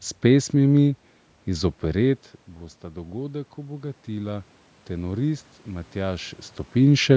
S pesmimi iz operet bosta dogodek obogatila tenorist Matjaž Stopinšek